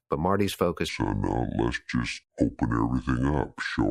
But Marty's focus on uh, let's just open everything up, show